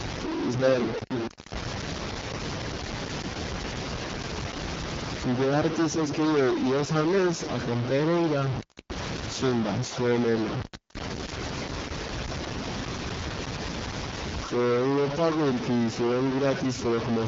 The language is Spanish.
esa Yo de artistas que he ido, he ido a Sabléis, acá en Pereira, Chimba, Suomelo. Fue uno pago y el que hicieron gratis, pero como hace